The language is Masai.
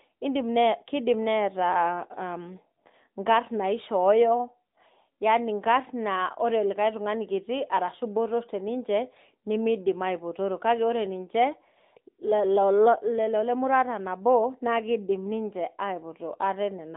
indim nee kidim neetaa uhm inkarn naishooyo yani nkarn naa ore olikai tung'ani kiti arashu botorr teninche nemeidim aipotoro kake ore ninche le lol lelo lemurata nabo nakeidim ninche aipoto ate nena